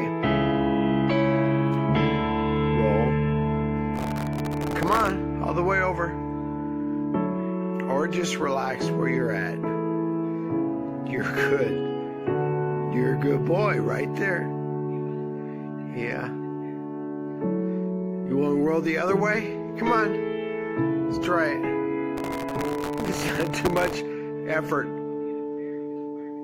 Roll. Come on, all the way over. Or just relax where you're at. You're good. You're a good boy right there. Yeah. You want to roll the other way? Come on. Let's try it. It's not too much effort.